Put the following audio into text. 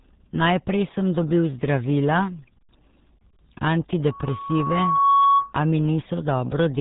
Najprej sem dobil zdravila, antidepresive, a mi niso dobro